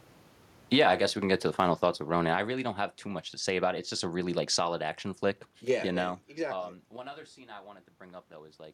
yeah, I guess we can get to the final thoughts of Ronin. I really don't have too much to say about it. It's just a really like solid action flick. Yeah, you know. Exactly. Um, one other scene I wanted to bring up though is like